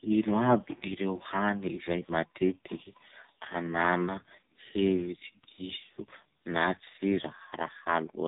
Ino iaby ireo hany izay matetiky anana hevitsy diso na tsy raharahà